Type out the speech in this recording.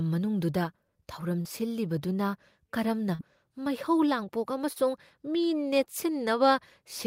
ꯃꯅꯨꯡꯗꯨꯗ ꯊꯧꯔꯝ ꯁꯤꯜꯂꯤꯕꯗꯨꯅ ꯀꯔꯝꯅ ꯃꯩꯍꯧ ꯂꯥꯡꯄꯣꯛ ꯑꯃꯁꯨꯡ ꯃꯤ ꯅꯦꯠꯁꯤꯟꯅꯕ